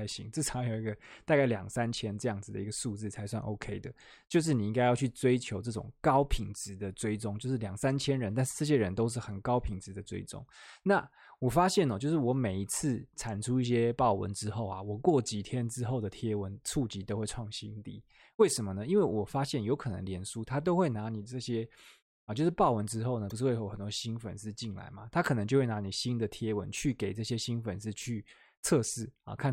行，至少有一个大概两三千这样子的一个数字才算 OK 的。就是你应该要去追求这种高品质的追踪，就是两三千人，但是这些人都是很高品质的追踪。那我发现哦，就是我每一次产出一些报文之后啊，我过几天之后的贴文触及都会创新低，为什么呢？因为我发现，有可能脸书他都会拿你这些啊，就是爆文之后呢，不是会有很多新粉丝进来嘛？他可能就会拿你新的贴文去给这些新粉丝去测试啊，看